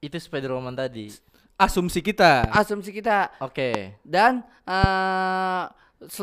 itu spider tadi asumsi kita asumsi kita oke okay. dan uh,